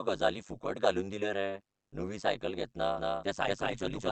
गजाली फुकट घालून दिल्यो रे नवी सायकल घेतना त्या सायकलीच्या दुकानकारान!